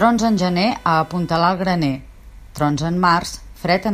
Trons en gener, a apuntalar el graner; trons en març, fred en